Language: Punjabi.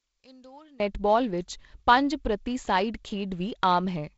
ਇਨਡੋਰ ਨੈੱਟਬਾਲ ਵਿੱਚ ਪੰਜ ਪ੍ਰਤੀ ਸਾਈਡ ਖੇਡ ਵੀ ਆਮ ਹੈ।